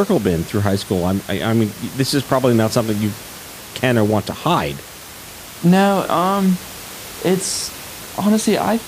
circle been through high school? I, I, I mean, this is probably not something you can or want to hide. No, um, it's honestly, I